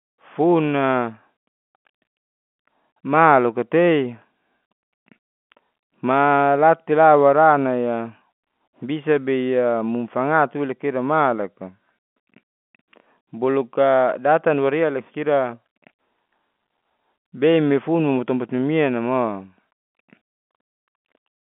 fun a ma loka tei ma la te la wara nai a bisa bei a mumu fanga tu loka ira ma loka boluk a datan wa ria loka ira bei me mufun ni tompat mimian a mo